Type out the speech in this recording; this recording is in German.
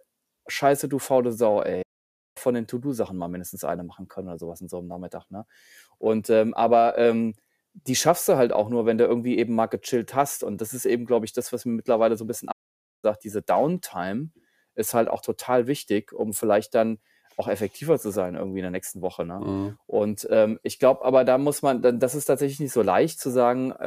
scheiße, du faule Sau, ey, von den To-Do-Sachen mal mindestens eine machen können oder sowas in so einem Nachmittag, ne? Und, ähm, aber ähm, die schaffst du halt auch nur, wenn du irgendwie eben mal gechillt hast. Und das ist eben, glaube ich, das, was mir mittlerweile so ein bisschen sagt, diese Downtime ist halt auch total wichtig, um vielleicht dann auch effektiver zu sein irgendwie in der nächsten Woche. Ne? Mhm. Und ähm, ich glaube, aber da muss man, dann, das ist tatsächlich nicht so leicht zu sagen,